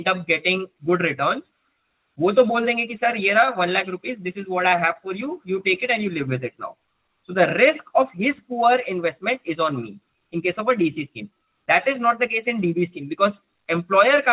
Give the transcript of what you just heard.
up getting good returns, they to bol denge ki sir, ye 1 lakh rupees, this is what I have for you. You take it and you live with it now. So the risk of his poor investment is on me in case of a DC scheme. That is not the case in DB scheme because employer